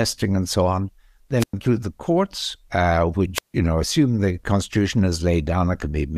and so on. They'll include the courts, uh, which you know assume the constitution is laid down and can be